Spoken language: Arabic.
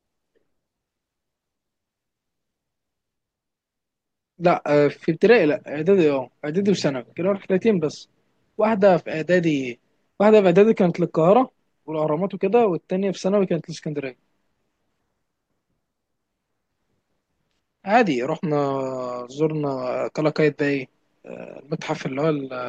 لا آه، في ابتدائي لا اعدادي اه اعدادي وثانوي كانوا رحلتين بس واحده في اعدادي واحده في اعدادي كانت للقاهره والاهرامات وكده والتانيه في ثانوي كانت لاسكندريه عادي رحنا زرنا قلعة باي آه، المتحف اللي هو